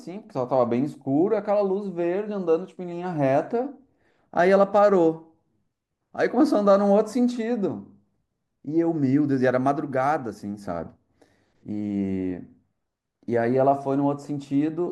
assim, porque ela tava bem escura, aquela luz verde andando, tipo, em linha reta. Aí ela parou. Aí começou a andar num outro sentido. E eu, meu Deus, e era madrugada, assim, sabe? E, e aí ela foi num outro sentido,